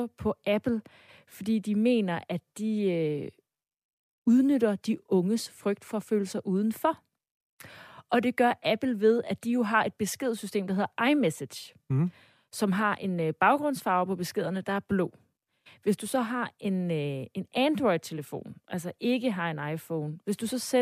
på Apple, fordi de mener, at de øh, udnytter de unges frygt for at føle sig udenfor. Og det gør Apple ved, at de jo har et beskedsystem, der hedder iMessage, mm. som har en øh, baggrundsfarve på beskederne, der er blå. Hvis du så har en, øh, en Android-telefon, altså ikke har en iPhone, hvis du så sender